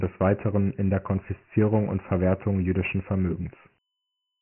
des Weiteren in der Konfiszierung und Verwertung jüdischen Vermögens.